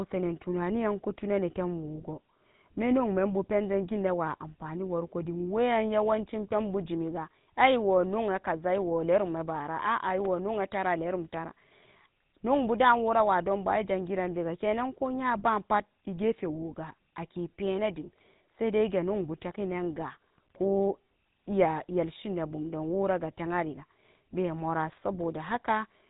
tunani an kutunani temwoogo menyawmen bu pen janginewa amfani warko dim weyan yawancin penbu jimiga in iwo nyaw we kaza iwo lerom ebara ah iwo nyawe tara lerum tara nyanbuda worawa donban ijangiran bega kenan ke kya ba pat ege fewoga ake pene dim saidai ige nyawbu tege nanga koh iya yelshin ebum don woraga te ari be mora saboda haka,